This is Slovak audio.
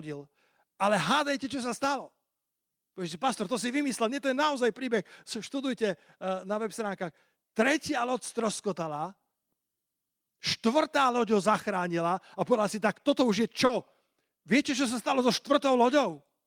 nalodil. Ale hádajte, čo sa stalo. Povieš si, pastor, to si vymyslel, nie, to je naozaj príbeh, študujte eh, na web stránkach. Tretia loď stroskotala, štvrtá loď ho zachránila a povedala si, tak toto už je čo? Viete, čo sa stalo so štvrtou loďou?